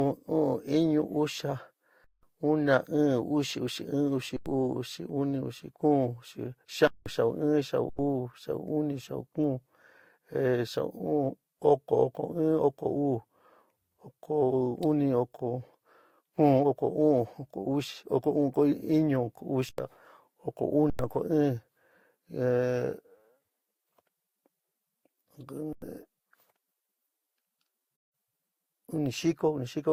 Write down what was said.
u'un, iñu, uxia, una, ɨɨn, uxi, uxi in, uxi uu, uxi uni, uxi kuún, xiaun, xiaún in, xiaún uu, xiaún uni, xiaún kuún, ehh xiaún u'un, oko, oko in, oko uu, oko uni, oko kuún, oko u'un, oko uxi, oko uún iñu uxia, oko una, oko ɨɨn ehh, in xiko, in xiko